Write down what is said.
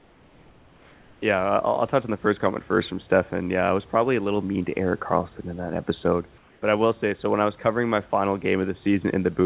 Yeah, I'll, I'll touch on the first comment first from Stefan. Yeah, I was probably a little mean to Erik Karlsson in that episode, but I will say so. When I was covering my final game of the season in the